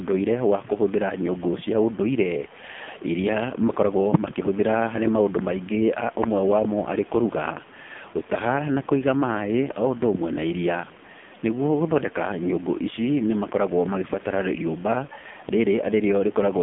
ũndũire wa kũhũthĩra nyũngũ cia ũndũire, irĩa makoragwo makĩhũthĩra harĩ maũndũ maingĩ. Ũmwe wamo arĩ kũruga, gũtaha, na kũiga maaĩ, o ũndũ ũmwe na iria. Nĩgũo gũthondeka nyũngũ ici nĩ makoragwo magĩbatara rĩũmba, rĩrĩ arĩrĩo rĩkoragwo